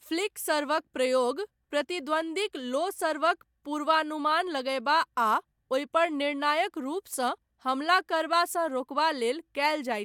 flick सर्वक प्रयोग प्रतिद्वन्दीक लो सर्वक पूर्वानुमान लगयबा आ ओहिपर निर्णायक रूपसँ हमला करबासँ रोकबा लेल कयल जाइत